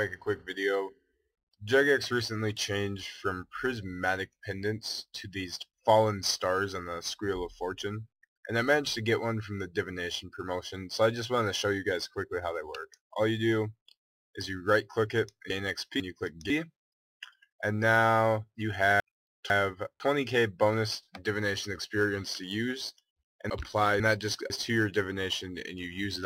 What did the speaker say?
make a quick video. Jagex recently changed from prismatic pendants to these fallen stars on the Squeal of Fortune. And I managed to get one from the divination promotion, so I just wanted to show you guys quickly how they work. All you do is you right click it and you click gain XP. And now you have 20k bonus divination experience to use. And that just applies to your divination and you use it